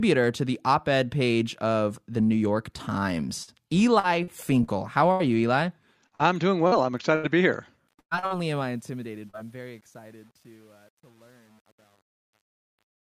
to the op-ed page of the New York Times. Eli Finkel, how are you, Eli? I'm doing well. I'm excited to be here. Not only am I intimidated, but I'm very excited to uh, to learn about uh, about this